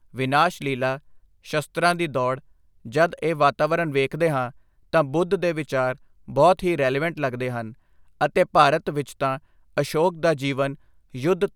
ਵਿਨਾਸ਼ਲੀਲਾ, ਸ਼ਸਤਰਾਂ ਦੀ ਦੌੜ, ਜਦ ਇਹ ਵਾਤਾਵਰਨ ਵੇਖਦੇ ਹਾਂ ਤਾਂ ਬੁੱਧ ਦੇ ਵਿਚਾਰ ਬਹੁਤ ਹੀ ਰੇਲੇਵੈਂਟ ਲੱਗਦੇ ਹਨ ਅਤੇ ਭਾਰਤ ਵਿੱਚ ਤਾਂ ਅਸ਼ੋਕ ਦਾ ਜੀਵਨ ਯੁੱਧ